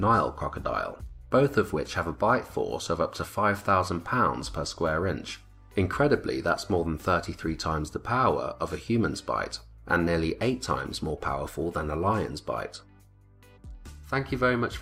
Nile crocodile, both of which have a bite force of up to 5,000 pounds per square inch. Incredibly, that's more than 33 times the power of a human's bite, and nearly 8 times more powerful than a lion's bite. Thank you very much for